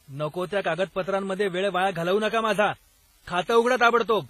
नको त्या कागदपत्रांमध्ये वेळ वाया घालवू नका माझा. खातं उघडा ताबडतोब!